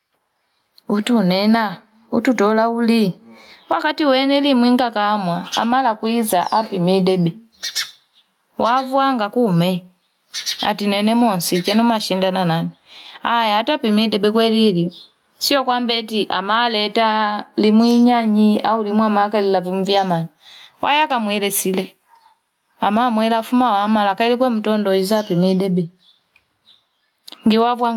Hutu nena, hutu tola uli. Wakati wewe li mwinga kahamwa, hamala kuhiza hapi medebi. Wavu wanga kuhume. Ati nene monsi chenuma shindana nani. Hai, hata hapi medebi kweririu. Sio kwambeti, hamala eta limuinya, nyi, au limuwa makali labimviyaman. Waya ka muwele sile. Ama muwele afuma wama, lakari kwe mtondo hizati medebi. Ngi wavu wanga